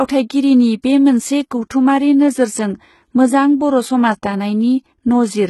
फावथायगिरिनि बे मोनसे गौथुमारि नोजोरजों मोजां बर समाज दानायनि नजिर.